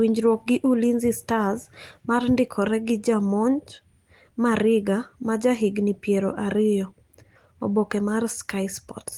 winjruok gi Ulinzi stars mar ndikore gi jamonj Mariga ma ja higni pier ariyo( oboke mar sky sports).